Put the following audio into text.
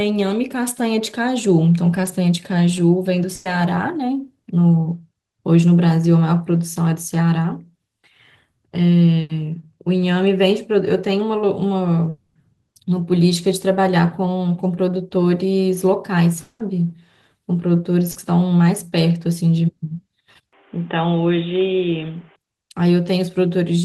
inhame e castanha de caju. Então, castanha de caju vem do Ceará, né? No, hoje no Brasil a maior produção é do Ceará. É, o inhame vem de... produ- Eu tenho uma, lo- uma, uma política de trabalhar com, com produtores locais, sabe? Com produtores que estão mais perto, assim, de... Então, hoje... Aí eu tenho os produtores de